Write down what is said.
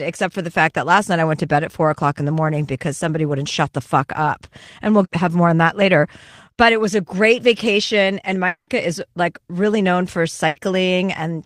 except for the fact that last night I went to bed at four o'clock in the morning because somebody wouldn't shut the fuck up. And we'll have more on that later. But it was a great vacation. And Majorca is like really known for cycling, and